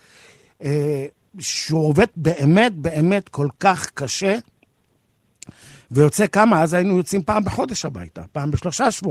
אה, שהוא עובד באמת באמת כל כך קשה. ויוצא כמה, אז היינו יוצאים פעם בחודש הביתה, פעם בשלושה שבועות.